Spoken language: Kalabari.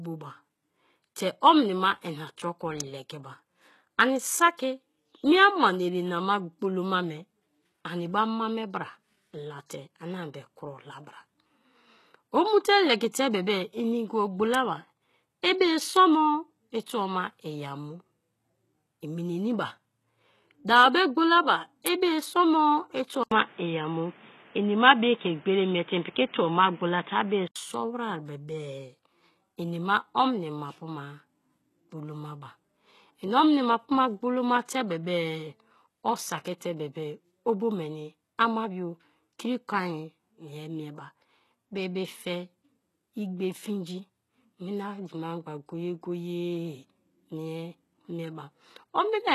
bo ma te omni ma ina troko legi ba ani saki me ama na eri na gbolo ma me ani bo ama me bra la te ani be kro la bra; omu te legite be be ini ngbo gbola ba; ibie so mo ituo ma iyal mu en mininiba; dawo be gbola ba ibie so mo ituo ma iya mi; ini ma biike gberi miete en piki tuo ma gbola te a bii so ware be be-e ini ma, omna ma a pu ma gbolo ma ba, en omna maapu ma gbolo ma te be bee o saki te be be-e o bo meni ama bio kri konai mie mieba, bibife, igbo fingi, mina mina-a memgba go-go-ye mie mieba, omina-a